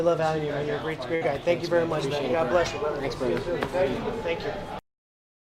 love having you. Man. You're a great, great guy. Thank Thanks, you very much, man. God bless you, brother. Thanks, brother. Thank you.